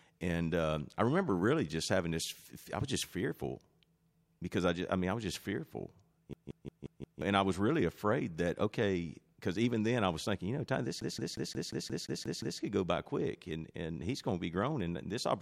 And um, I remember really just having this, I was just fearful because I just, I mean, I was just fearful, you and I was really afraid that, okay, because even then I was thinking, you know, Ty, this could go by quick, and and he's going to be grown, and this